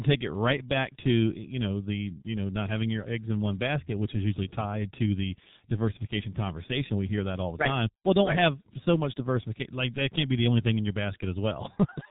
take it right back to you know the you know not having your eggs in one basket, which is usually tied to the diversification conversation. We hear that all the right. time. Well, don't right. have so much diversification. Like that can't be the only thing in your basket as well.